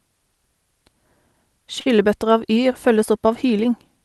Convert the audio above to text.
Skyllebøtter av yr følges opp av hyling.